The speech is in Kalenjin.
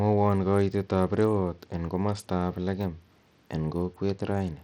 mwowon koitet ab rewot en komosto ab legem en kokwet raini